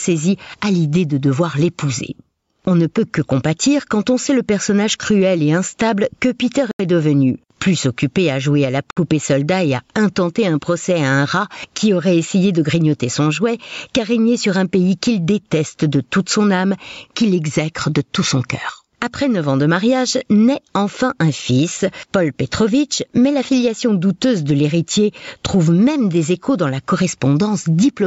saisi à l'idée de devoir l'épouser. On ne peut que compatir quand on sait le personnage cruel et instable que Peter est devenu plus occupé à jouer à la poupée soldat et à intenter un procès à un rat qui aurait essayé de grignoter son jouet qu'à régner sur un pays qu'il déteste de toute son âme, qu'il exècre de tout son cœur. Après neuf ans de mariage, naît enfin un fils, Paul Petrovitch, mais la filiation douteuse de l'héritier trouve même des échos dans la correspondance